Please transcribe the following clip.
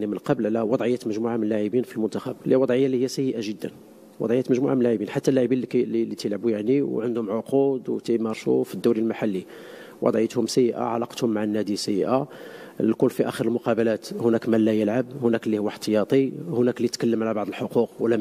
من قبل على وضعيه مجموعه من اللاعبين في المنتخب اللي وضعيه اللي هي سيئه جدا وضعيه مجموعه من اللاعبين حتى اللاعبين اللي, اللي تيلعبوا يعني وعندهم عقود وتيمارشوا في الدوري المحلي وضعيتهم سيئه علاقتهم مع النادي سيئه الكل في اخر المقابلات هناك من لا يلعب هناك اللي هو احتياطي هناك اللي تكلم على بعض الحقوق ولم